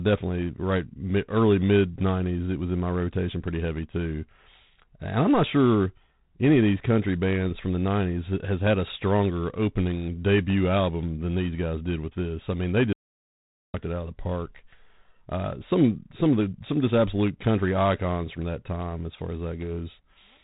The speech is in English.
definitely right mi- early mid '90s. It was in my rotation pretty heavy too. And I'm not sure any of these country bands from the 90s has had a stronger opening debut album than these guys did with this. I mean, they just knocked it out of the park. Uh, some some of the some just absolute country icons from that time as far as that goes.